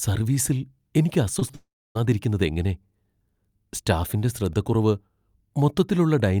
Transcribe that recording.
സർവീസ്സിൽ എനിക്ക് അസ്വസ്ഥത തോന്നാതിരിക്കുന്നതെങ്ങനെ? സ്റ്റാഫിന്റെ ശ്രദ്ധക്കുറവ് മൊത്തത്തിലുള്ള